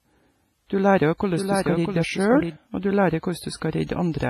Du lærer òg korleis du skal redde deg sjøl, og du lærer koss du skal redde andre.